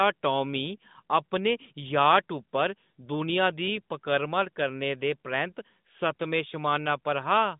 Tommy अपने yacht उप्पर दुनिया दी पकरम करने दे परैंत्त सतमें शमाना पर हा।